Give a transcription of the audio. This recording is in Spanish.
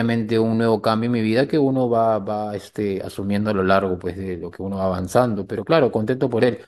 obviamente un nuevo cambio en mi vida que uno va, va este, asumiendo a lo largo pues, de lo que uno va avanzando. Pero claro, contento por él.